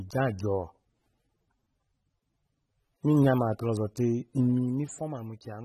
migyi a gyoo minyamate ls zɔte imimisama mu kiyamoo